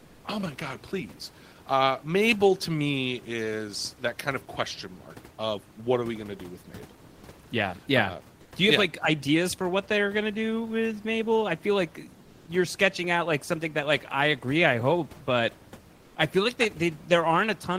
Oh my God. Please. Uh, Mabel to me is that kind of question mark of what are we going to do with Mabel? Yeah. Yeah. Uh, do you have yeah. like ideas for what they're going to do with Mabel? I feel like you're sketching out like something that like I agree, I hope, but I feel like they, they there aren't a ton